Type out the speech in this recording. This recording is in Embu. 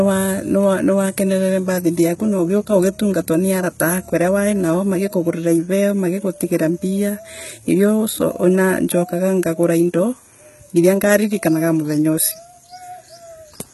niwa kenerere birthday yaku na ugiuka ugitungatwa ni arata aku ana waiinao magikugurira iveo. magigutagira mbia iria ucokana ngagura indo iria ngaririkanaga muthenya ucio.